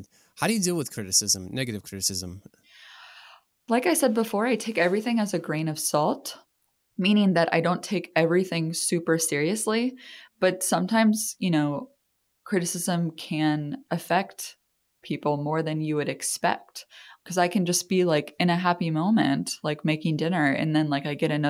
How do you deal with criticism, negative criticism? Like I said before, I take everything as a grain of salt, meaning that I don't take everything super seriously, but sometimes, you know, criticism can affect people more than you would expect because I can just be like in a happy moment, like making dinner, and then like I get a